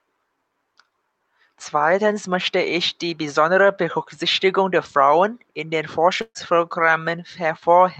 Zweitens möchte ich die besondere Berücksichtigung der Frauen in den Forschungsprogrammen hervorheben.